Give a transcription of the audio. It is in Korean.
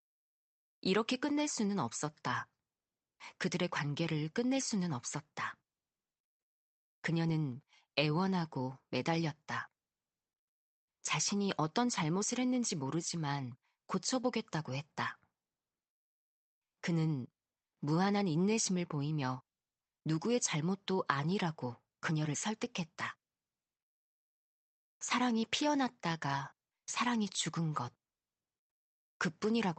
이렇게 끝낼 수는 없었다. 그들의 관계를 끝낼 수는 없었다. 그녀는 애원하고 매달렸다. 자신이 어떤 잘못을 했는지 모르지만 고쳐보겠다고 했다. 그는 무한한 인내심을 보이며 누구의 잘못도 아니라고 그녀를 설득했다. 사랑이 피어났다가 사랑이 죽은 것. 그뿐이라고